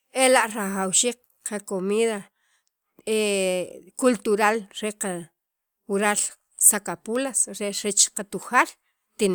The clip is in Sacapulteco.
ela' rajawxiik qakomida e cultural re wural Sacapulas re rech qatujaal